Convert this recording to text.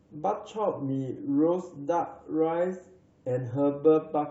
Bak Chor Mee roasted Duck Rice and Herbal Bak